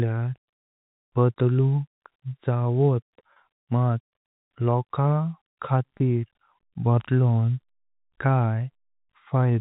बदलूंग जाय माट लोकां खातीर बदलोन कितय फायदा